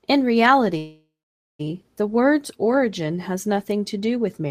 In reality, the word's origin has nothing to do with